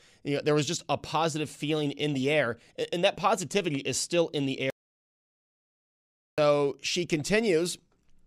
You know, there was just a positive feeling in the air. And that positivity is still in the air So she continues